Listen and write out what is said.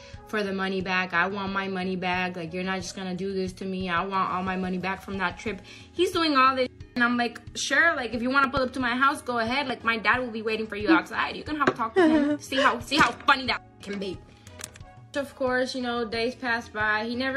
for the money back. I want my money back. Like you're not just gonna do this to me. I want all my money back from that trip. He's doing all this and I'm like, sure, like if you wanna pull up to my house, go ahead. Like my dad will be waiting for you outside. You can have a talk to him. see how see how funny that can be. Of course, you know, days passed by. He never